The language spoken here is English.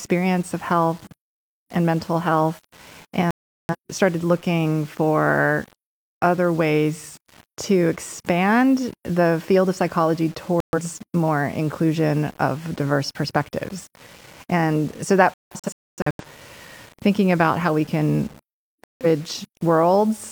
experience of health and mental health and started looking for other ways to expand the field of psychology towards more inclusion of diverse perspectives. And so that process of kind of thinking about how we can bridge worlds